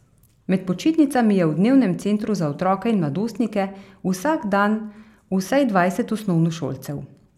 Med počitnicami je v dnevnem centru za otroke in mladostnike vsak dan vsaj dvajset osnovnošolcev.